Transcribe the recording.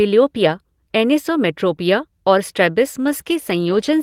amblyopia, anisometropia और strabismus के संयोजन